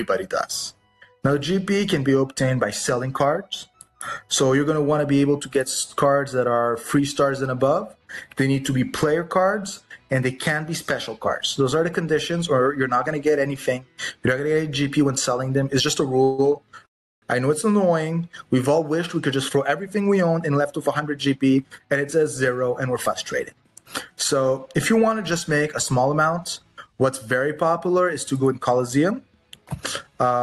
everybody does. Now GP can be obtained by selling cards. So you're gonna wanna be able to get cards that are three stars and above. They need to be player cards and they can be special cards. Those are the conditions, or you're not going to get anything. You're not going to get a GP when selling them. It's just a rule. I know it's annoying. We've all wished we could just throw everything we own and left with 100 GP, and it says zero, and we're frustrated. So if you want to just make a small amount, what's very popular is to go in Coliseum. Uh,